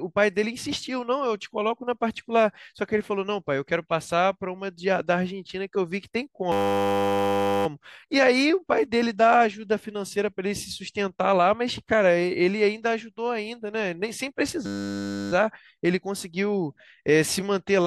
o pai dele insistiu: Não, eu te coloco na particular. Só que ele falou: não, pai, eu quero passar para uma de, da Argentina que eu vi que tem como. E aí o pai dele dá ajuda financeira para ele se sustentar lá, mas, cara, e- ele ainda ajudou ainda, né? Nem sem precisar. Ele conseguiu é, se manter